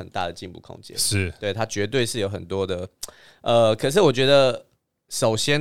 大的进步空间，是对，他绝对是有很多的，呃，可是我觉得。首先，